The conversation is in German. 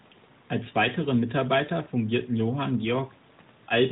Als weitere Mitarbeiter fungierten Johann Georg